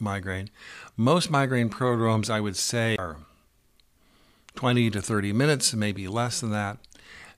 migraine. Most migraine prodromes, I would say, are 20 to 30 minutes, maybe less than that,